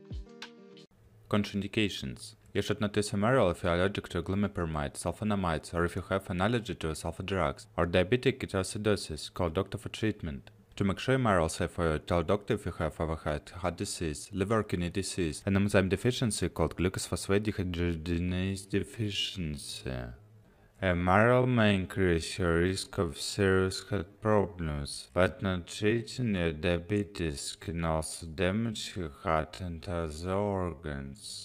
Contraindications. You should not use Amaryl if you are allergic to glimepiride, sulfonamides, or if you have an allergy to sulfa drugs, or diabetic ketoacidosis, call doctor for treatment. To make sure Amaryl is safe for you, tell doctor if you have ever had heart disease, liver kidney disease, an enzyme deficiency called glucose-6-phosphate dehydrogenase deficiency. Amaryl may increase your risk of serious heart problems, but not treating your diabetes can also damage your heart and other organs.